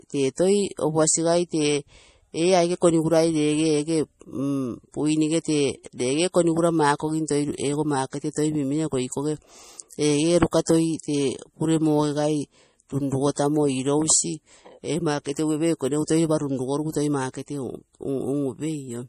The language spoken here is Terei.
tee opuasigai tee, ee aike konigurai reege ege buinige tee ege ite regee konigura makogim toi eego market ee toi min, min ikoge tee egee ruka, irousi ee makumo pei eiko konegu tei toi ropa runrugorugu,